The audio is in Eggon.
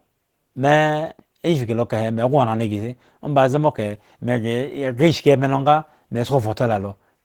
me e vii lo kahe me grio oran lo gre shri omba ze mbo kahe gre ye gre shki ebme lo nga me sko photo la le